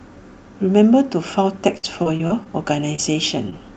remember to file tax for your organisation